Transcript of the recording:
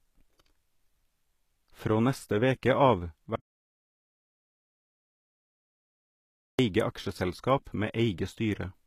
Frå neste veke av eige aksjeselskap med eige styre.